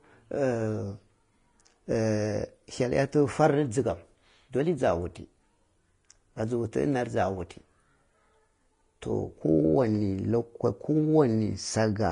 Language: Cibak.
hyal ehtu farni dzigam dole dzi wuti dzi wuti to ko wani ko wani saka